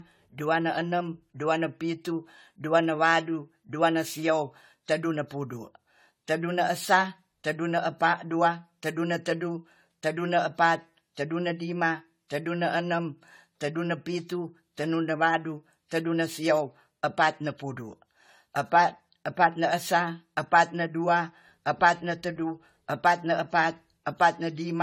dua ne enem duane pitu duane wadu duane sio tedu nepudu, tedu ne esa tedu ne epa dua tedu ne tedu tedu ne epat tedu ne lima tedune enam tedune pitu tedune wadu tedune sio epat ne pudu, epat ne esa epat ne dua epat ne tedu epat ne tedu epat ne epat epa ne lima